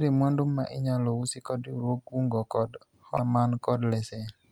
mwandu ma inyalo usi kod riwruog kungo kod man kod lesen